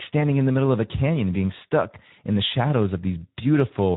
standing in the middle of a canyon and being stuck in the shadows of these beautiful,